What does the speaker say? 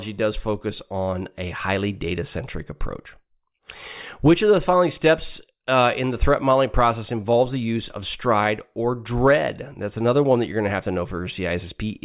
does focus on a highly data centric approach. Which of those following steps uh, in the threat modeling process involves the use of stride or dread. That's another one that you're going to have to know for your CISSP